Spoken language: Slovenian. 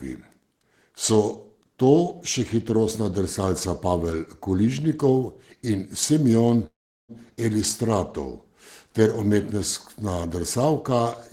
so to še hitrostna drsalca Pavel Kuližnikov in Semjon Elistratov ter umetnostna drsalka